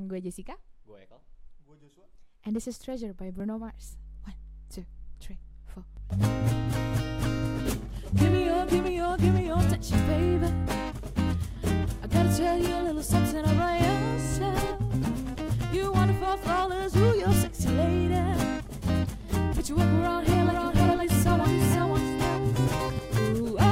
gue Jessica. Gue Eko. Gue Josua. And this is Treasure by Bruno Mars. One, two, three, four. Give me your, give me your, give me your baby. I gotta tell you a little something about yourself. You wonderful flawless, you're